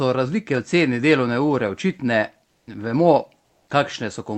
so razlike v ceni delovne ure očitne, vemo, kakšne so